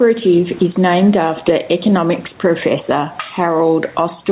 cooperative is named after Economics professor Harold